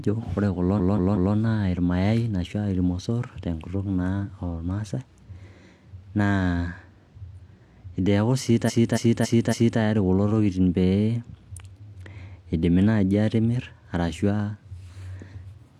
ore kulo naa ilmosor tenkutuk naa olmaasai naa eitu eaku tayari pee etumokini atimirashu aa